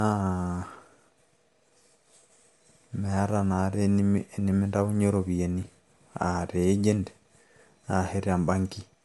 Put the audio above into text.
naa meeta naatii enimintainyie iropiyiani aa te agent arashu tembanki